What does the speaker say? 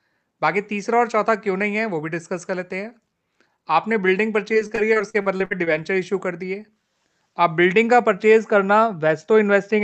बाकी तीसरा और चौथा क्यों नहीं है वो भी डिस्कस कर लेते हैं आपने बिल्डिंग परचेज करी है और उसके बदले में डिवेंचर इशू कर दिए आप बिल्डिंग का परचेज करना वैसे तो इन्वेस्टिंग